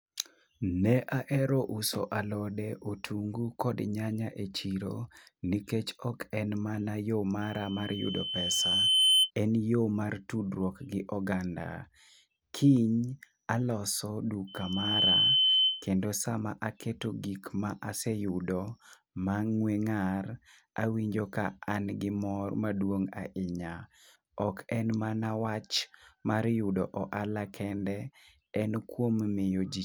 Ne ahero uso alode, otungu kod nyanya e chiro, nikech ok en mana yoo mara mar yudo pesa, en yoo mar tudruok gi oganda . Kiny aloso duka mara kendo sama aketo gik ma aseyudo mang'we ng'ar awinjo ka an gi mor maduong ahinya. Ok en mana wach mar yudo ohala kende en kuom miyo jii